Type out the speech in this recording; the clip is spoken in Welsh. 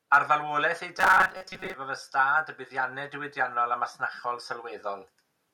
Ar farwolaeth ei dad, etifeddodd ystâd a buddiannau diwydiannol a masnachol sylweddol.